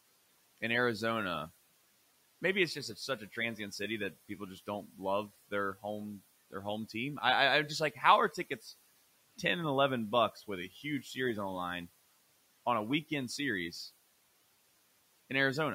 in Arizona? Maybe it's just a, such a transient city that people just don't love their home their home team. I, am just like, how are tickets 10 and 11 bucks with a huge series on the line on a weekend series in Arizona?